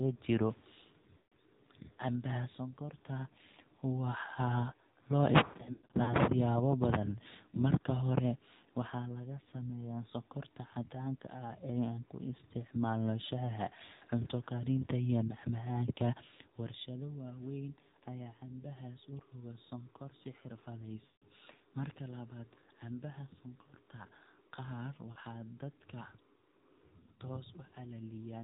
jiro. Canbaha sonkorta waxaa loo isticmaalaa siyaabo badan. Marka hore, waxaa laga sameeyaa sonkorta caddaanka ah ee aan ku isticmaalno shaaha, cunto karinta, iyo macmacaanka. Warshado waaweyn ayaa canbahaas u roga sonkor si xirfadeysan. Marka labaad, canbaha sonkorta qaar waxaa dadku toos u calaliyaan,